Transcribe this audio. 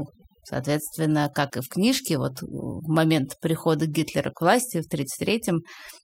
Соответственно, как и в книжке, вот в момент прихода Гитлера к власти в 1933-м